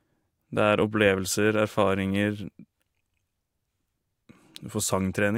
Det er opplevelser, erfaringer, du får sangtrening,